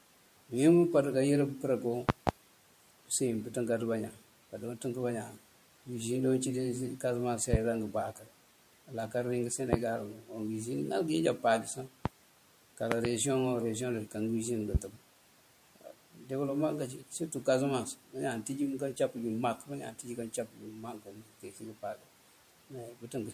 Wín umpaţ kayër bërëkú pësiyën pënţënkaţ bañaan, padoon ţënk bañaan ngë isin doon cí ţí kasamans ţí ayëlan ngëbáakër alakar ţí ngí senegal nguŋ ngë isin ŋal kíijá páaj sá. Kara resiyon o resiyon dëká ngë isin ngëtëb <> dewëlopëman kací. Sirëtú kasamans bañaan ţíj kancapëju mak, bañaan ţíj kancapëju mankuŋ këtíisi këpáale me bëţënk